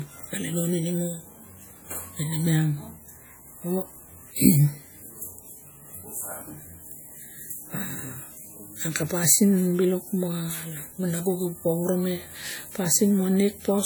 ka laguonin imu miang o ma pisin nago pu powo ro me ningin pasin moxa nek pos